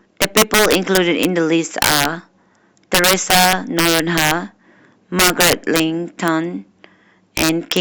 the people included in the list are Theresa Noronha Margaret Leng Tan and